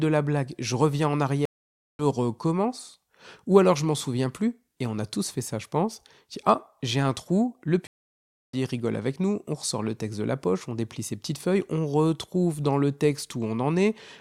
de la blague, je reviens en arrière, recommence, ou alors je m'en souviens plus, et on a tous fait ça, je pense. ah, j'ai un trou, le rigole avec nous, on ressort le texte de la poche, on déplie ses petites feuilles, on retrouve dans le texte où on en est.